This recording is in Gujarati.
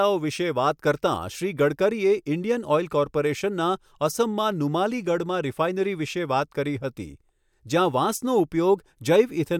વિશે વાત કરતાં શ્રી ગડકરીએ ઇન્ડિયન ઓઇલ કોર્પોરેશનનાં અસમમાં નુમાલીગઢમાં રિફાઇનરી વિશે વાત કરી હતી, જ્યાં વાંસનો ઉપયોગ જૈવ